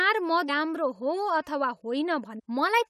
अनार मधुमेहका राम्रो हो अथवा होइन भन्ने मलाई